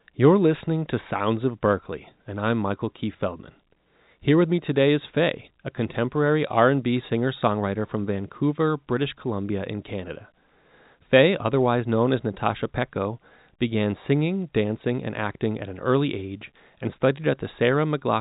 You're listening to Sounds of Berklee, and I'm Michael Keith Feldman. Here with me today is Phé, a contemporary R&B singer-songwriter from Vancouver, British Columbia in Canada. Phé, otherwise known as Natasha Pecco, began singing, dancing, and acting at an early age and studied at the Sarah McLachlan